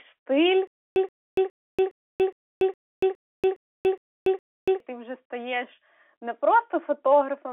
стиль ти вже стаєш не просто фотографом,